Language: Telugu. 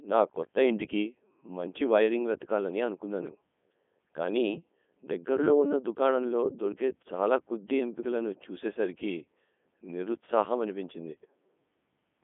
నా కొత్త ఇంటికి మంచి వైరింగ్ వెతకాలని అనుకున్నాను, కానీ దగ్గరలో ఉన్న దుకాణంలో దొరికే చాలా కొద్ది ఎంపికలను చూసేసరికి నిరుత్సాహమనిపించింది.